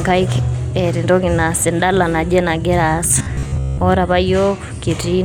inkaik eta entoki naas endala naje nangira ass, ore apa iyiok kitii